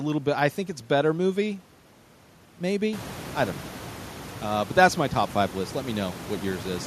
little bit. I think it's better movie, maybe. I don't know. Uh, but that's my top five list. Let me know what yours is.